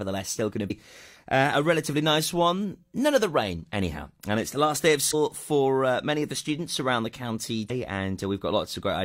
nevertheless, still going to be uh, a relatively nice one. None of the rain, anyhow. And it's the last day of school for uh, many of the students around the county today, and uh, we've got lots of great